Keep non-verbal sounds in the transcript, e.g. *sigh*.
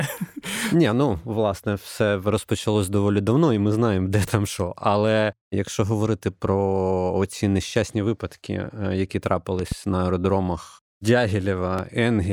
*laughs* Ні, ну власне, все розпочалось доволі давно, і ми знаємо, де там що. Але якщо говорити про оці нещасні випадки, е, які трапились на аеродромах. Дягілєва, Енгельс,